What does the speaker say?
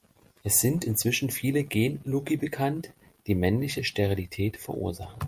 Es sind inzwischen viele Gen-Loci bekannt, die männliche Sterilität verursachen.